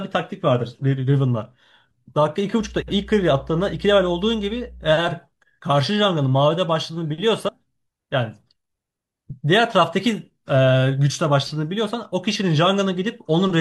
bir taktik vardır Ri- Ri- Riven'la. Dakika iki buçukta ilk clear'i attığında 2 level olduğun gibi eğer karşı jungle'ın mavide başladığını biliyorsan yani diğer taraftaki e, güçle başladığını biliyorsan o kişinin jungle'ına gidip onun